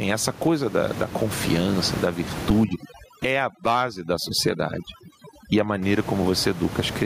essa coisa da, da confiança, da virtude, é a base da sociedade e a maneira como você educa as